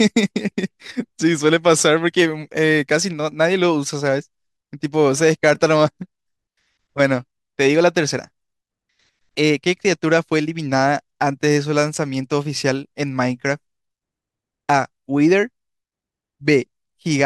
Sí, suele pasar porque mm, eh, casi no, nadie lo usa, ¿sabes? Tipo, se descarta nomás. Bueno, te digo la tercera. Eh, ¿qué criatura fue eliminada antes de su lanzamiento oficial en Minecraft? Wither, B,